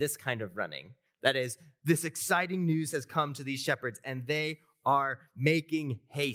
this kind of running. That is, this exciting news has come to these shepherds, and they are making haste